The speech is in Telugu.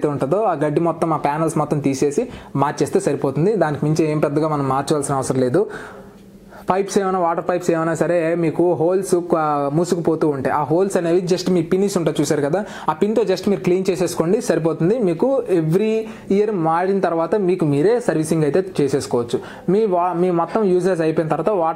ఉంటుందో ఆ గడ్డి మొత్తం ఆ ప్యానల్స్ మొత్తం తీసేసి మార్చేస్తే సరిపోతుంది దానికి మించి ఏం పెద్దగా మనం మార్చవలసిన అవసరం లేదు పైప్స్ ఏమైనా వాటర్ పైప్స్ ఏమైనా సరే మీకు హోల్స్ మూసుకుపోతూ ఉంటాయి ఆ హోల్స్ అనేవి జస్ట్ మీ పిన్నిస్ ఉంటాయి చూసారు కదా ఆ పిన్తో జస్ట్ మీరు క్లీన్ చేసేసుకోండి సరిపోతుంది మీకు ఎవ్రీ ఇయర్ మారిన తర్వాత మీకు మీరే సర్వీసింగ్ అయితే చేసేసుకోవచ్చు మీ వా మీ మొత్తం యూజెస్ అయిపోయిన తర్వాత వాటర్